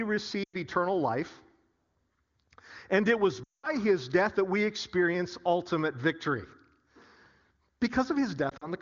receive eternal life, and it was his death that we experience ultimate victory because of his death on the